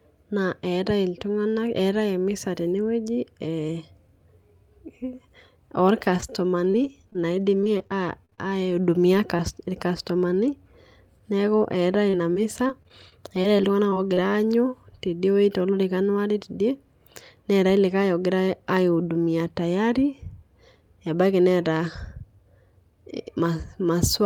naa etae iltung'ana, eate emisa teneweji oo customani naidimi aihudumia ilcustomani neeku etae ina misa, etae iltung'ana ogirae aanyuu tidieweji too lorikan ware tidieweji netae olikae logiamrae aihudimia tayari ebaki neeta maswali